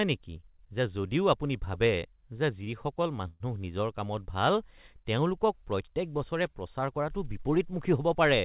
নেকি যে যদিও আপুনি ভাবে যে যিসকল মানুহ নিজৰ কামত ভাল তেওঁলোকক প্ৰত্যেক বছৰে প্ৰচাৰ কৰাটো বিপৰীতমুখী হ’ব পাৰে?